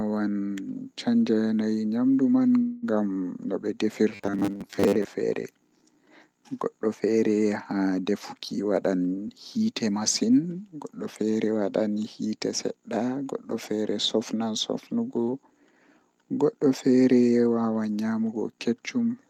vuuwi mi wadda ndiyam mi loota dum